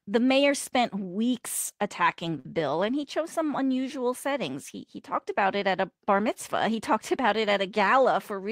The mayor spent weeks attacking the bill, and he chose some unusual settings. He, he talked about it at a bar mitzvah. He talked about it at a gala for real